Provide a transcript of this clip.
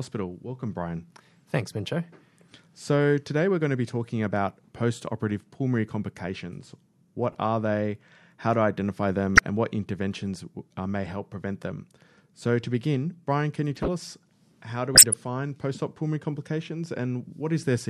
Hospital. Welcome, Brian. Thanks, Mincho. So, today we're going to be talking about post operative pulmonary complications. What are they? How to identify them? And what interventions uh, may help prevent them? So, to begin, Brian, can you tell us how do we define post-op pulmonary complications and what is their